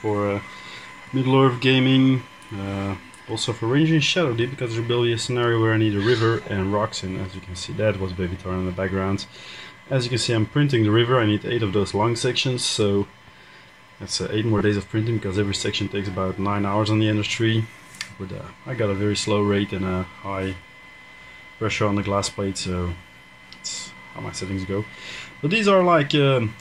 for uh, Middle Earth Gaming uh, also for Ranging Shadow Deep because there will be a scenario where I need a river and rocks and as you can see that was Baby Torn in the background as you can see I'm printing the river, I need 8 of those long sections so that's uh, 8 more days of printing because every section takes about 9 hours on the industry but uh, I got a very slow rate and a high pressure on the glass plate so how my settings go. But these are like um,